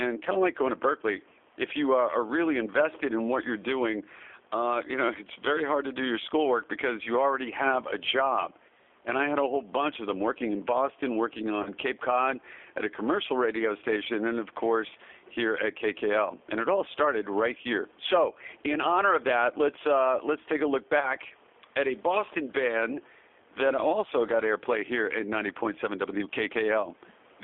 and kind of like going to Berkeley, if you uh, are really invested in what you're doing, uh, you know, it's very hard to do your schoolwork because you already have a job. And I had a whole bunch of them working in Boston, working on Cape Cod at a commercial radio station, and of course, here at KKL. And it all started right here. So, in honor of that, let's, uh, let's take a look back at a Boston band that also got airplay here at 90.7 WKKL. It